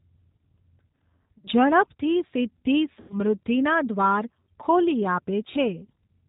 ઝડપથી સિઘ્ધિ સમૃઘ્ધિના દ્વાર ખોલી આપે છે.